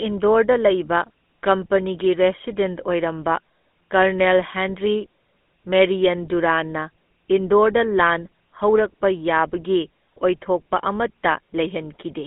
ꯏꯟꯗꯣꯔꯗ ꯂꯩꯕ ꯀꯝꯄꯅꯤꯒꯤ ꯔꯦꯁꯤꯗꯦꯟꯠ ꯑꯣꯏꯔꯝꯕ ꯀꯔꯅꯜ ꯍꯦꯟꯔꯤ ꯃꯦꯔꯤꯌꯟ ꯗꯨꯔꯥꯟꯅ ꯏꯟꯗꯣꯔꯗ ꯂꯥꯟ ꯍꯧꯔꯛꯄ ꯌꯥꯕꯒꯤ ꯑꯣꯏꯊꯣꯛꯄ ꯑꯃꯇ ꯂꯩꯍꯟꯈꯤꯗꯦ꯫